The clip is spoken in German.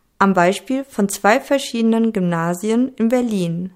am Beispiel von zwei verschiedenen Gymnasien in Berlin.